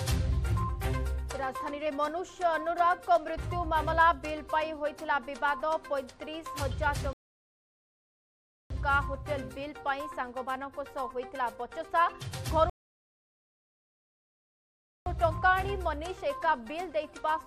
राजधानीले मनुष्य को मृत्यु मामला बिल बेला बिवाद पैँतिस हजार टा होटेल् बेल पनि साङ्ला बचसा घरु टा आनी बिल बेल